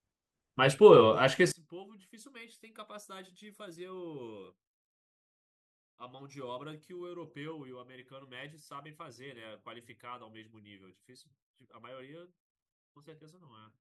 Mas, pô, eu acho que esse povo dificilmente tem capacidade de fazer o a mão de obra que o europeu e o americano médio sabem fazer, né? Qualificado ao mesmo nível. Difícil, a maioria com certeza não é.